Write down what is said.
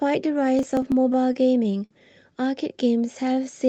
the rise of mobile gaming arcade games have seen